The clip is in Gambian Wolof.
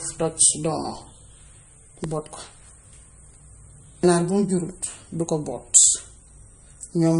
toj doomom, boot ko. Waaye bu mu jurut du ko boot. Moom